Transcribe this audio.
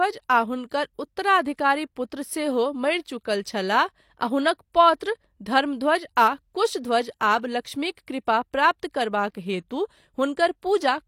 आ हुनकर उत्तराधिकारी पुत्र सेहो मरि चुकल छलाह आ हुनक पौत्र धर्मध्वज आ कुशध्वज आब लक्ष्मीक कृपा प्राप्त करबाक हेतु हुनकर पूजा